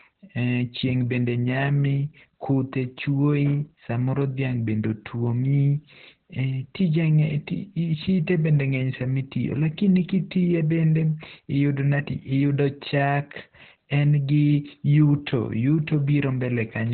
chieng' bende nyami, kuthe chuoyi, samoro dhiang' bende otuomi, shite bende ng'eny samitiye. Lakini kitiye bende iyudo ni ati iyudo chak, en gi yuto, yuto biro mbele kanyo.